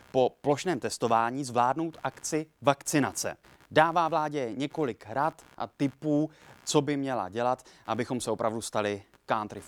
po plošném testování zvládnout akci vakcinace dává vládě několik rad a typů, co by měla dělat, abychom se opravdu stali country